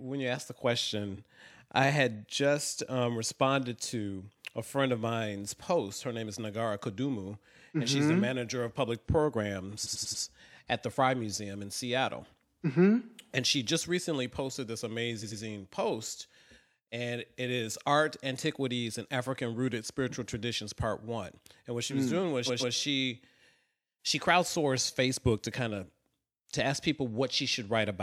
when you asked the question, I had just um, responded to a friend of mine's post. Her name is Negarra Kudumu, and mm-hmm. she's the mm-hmm. manager of public programs at the Frye Museum in Seattle. Mm-hmm. And she just recently posted this amazing post, and it is Art, Antiquities, and African Rooted Spiritual Traditions, Part One. And what she was mm. doing was she she crowdsourced Facebook to kind of to ask people what she should write